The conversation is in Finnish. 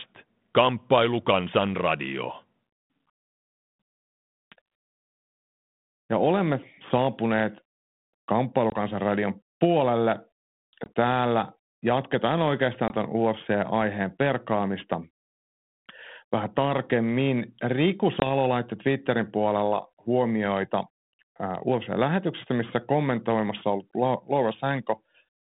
Kamppailu Kansan radio. Ja olemme saapuneet kansan radion puolelle. Täällä jatketaan oikeastaan tuon UFC-aiheen perkaamista vähän tarkemmin. Riku Salo laittoi Twitterin puolella huomioita UFC-lähetyksestä, missä kommentoimassa ollut Laura Sanko –